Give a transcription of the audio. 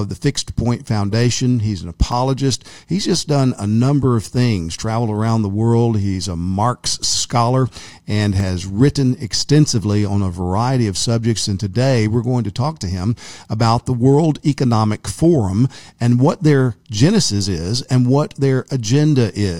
the Fixed Point Foundation. He's an apologist. He's just done a number of things, traveled around the world. He's a Marx scholar and has written extensively on a variety of subjects. And today we're going to talk to him about the World Economic Forum and what their genesis is and what their agenda is